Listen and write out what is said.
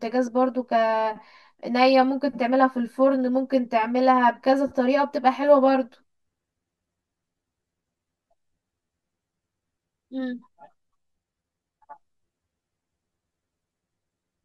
البوتاجاز برضو ك نية ممكن تعملها في الفرن ممكن تعملها بكذا طريقة بتبقى حلوة برضو